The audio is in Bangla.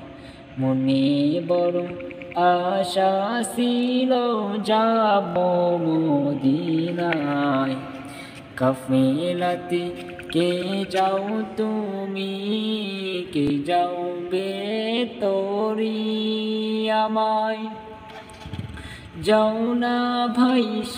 মনে বড় আশা ছিল যাব মদিনায় কফিলাতে কে যাও তুমি কে যাও বে তোরি আমায় যৌনা ভাই